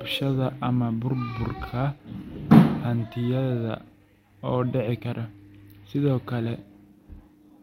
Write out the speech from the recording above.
rabshado ama burbur hantiyeed oo dhici kara. Sidoo kale,